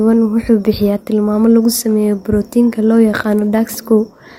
wuxuu bixiyaa tilmaamo lagu sameeyo borotiinka loo yaqaan DAX kow.